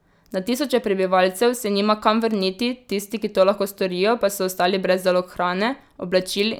Na tisoče prebivalcev se nima kam vrniti, tisti, ki to lahko storijo pa so ostali brez zalog hrane, oblačil